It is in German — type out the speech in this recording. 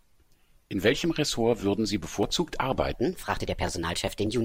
In welchem Ressort würden Sie bevorzugt arbeiten?, fragte der Personalchef den